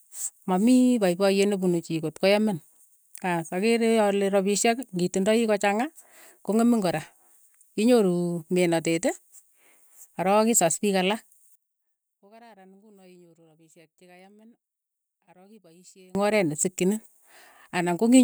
mamii poipoyeet ne punu chii kot koyamin, aas, akeere ale rapishek ng'itindoi ko changa ko ng'emin kora, inyoru menateet, orook ii sas piik alak, ko kararan nguno inyoru rapishek che kayamin ko rook ipaishe eng' oreet nesikchini, anan ng'okinyoru